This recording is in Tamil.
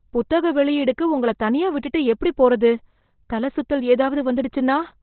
புத்தக வெளியீடுக்கு உங்கள தனியா விட்டுட்டு எப்டி போறது... தலைசுத்தல் ஏதாவது வந்துடுச்சுன்னா..